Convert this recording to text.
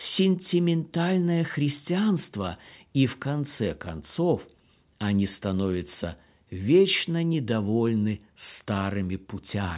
сентиментальное христианство, и в конце концов они становятся вечно недовольны старыми путями.